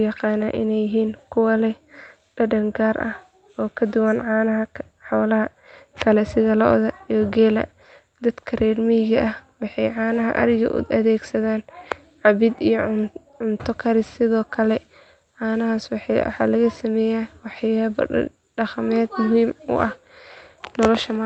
ugu quudiyo